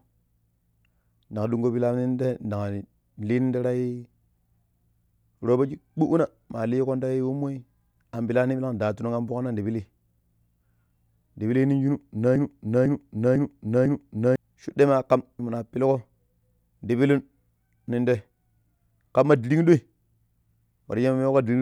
Ndang dunko pillun nin tee ndang leeninte taii robber shin gbuɗina ma liƙon ta wemoii an pilani ɓirang ndatu ni an fukna da pili da pili nin shunu ninya shude ma ƙam muna pilko da pillun ninte kama diring ɗoi warjemun